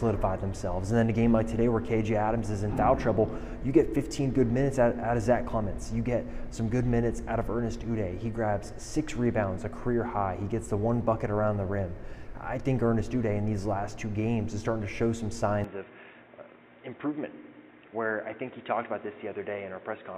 solidify themselves. And then a game like today where KJ Adams is in foul trouble, you get 15 good minutes out, out of Zach Clemence. You get some good minutes out of Ernest Udeh. He grabs six rebounds, a career high. He gets the one bucket around the rim. I think Ernest Udeh in these last two games is starting to show some signs of uh, improvement where I think he talked about this the other day in our press